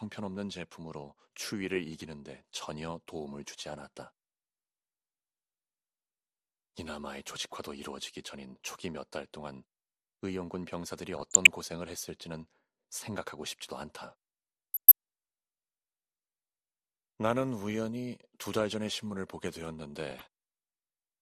형편없는 제품으로 추위를 이기는데 전혀 도움을 주지 않았다. 이나마의 조직화도 이루어지기 전인 초기 몇 달 동안 의용군 병사들이 어떤 고생을 했을지는 생각하고 싶지도 않다. 나는 우연히 두 달 전에 신문을 보게 되었는데